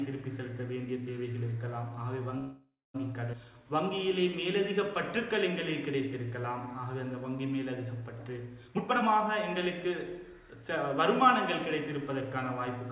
திருப்பி செலுத்த வேண்டிய தேவைகள் இருக்கலாம் ஆகவே வங்கி கடன் வங்கியிலே மேலதிக பற்றுக்கள் எங்களுக்கு கிடைத்திருக்கலாம் ஆகவே அந்த வங்கி மேலதிக பற்று முற்பணமாக எங்களுக்கு வருமானங்கள் கிடைத்திருப்பதற்கான வாய்ப்புகள்